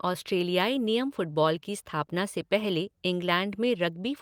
ऑस्ट्रेलियाई नियम फ़ुटबॉल की स्थापना से पहले इंग्लैंड में रग्बी